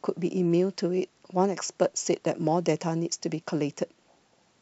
could be immune to it one expert said more data needs to be collated